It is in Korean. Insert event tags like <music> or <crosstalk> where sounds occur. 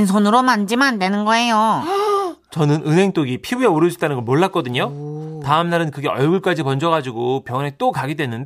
맨손으로 만지면 안 되는 거예요. <laughs> 저는 은행독이 피부에 오를 수 있다는 걸 몰랐거든요. 다음 날은 그게 얼굴까지 번져가지고 병원에 또 가게 됐는데